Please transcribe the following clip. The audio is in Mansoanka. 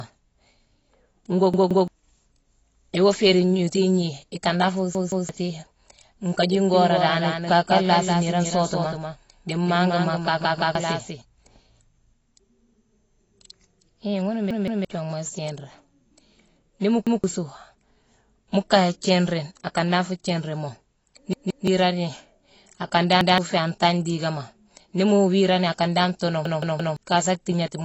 Nkuuckma, iwoo féérine gnootu ignii, ikan dan ifuu siitati nkaajii gooré dan kaaka laasi niirane sootuma, dii mmangema kaaka lhaasi hii ghuna mbhiiké idii thionghma siiré. Nii mu kuusu, mu kaye thiirine, akan dan fuu thiirine moo. nii muu wiirani, akan dan fuu féé an taagne diikama. Nii mu wiirani, akan dan tuunume kaasa thiignati